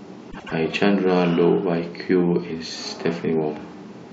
Harichandra Loh Wai Kiew and Stephanie Wong